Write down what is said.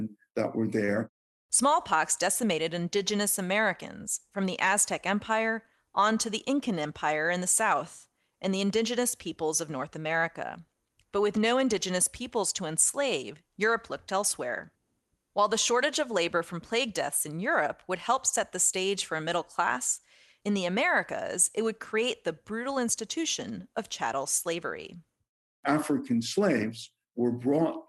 that were there. Smallpox decimated indigenous Americans from the Aztec Empire on to the Incan Empire in the south and the indigenous peoples of North America. But with no indigenous peoples to enslave, Europe looked elsewhere. While the shortage of labor from plague deaths in Europe would help set the stage for a middle class, in the Americas, it would create the brutal institution of chattel slavery. African slaves were brought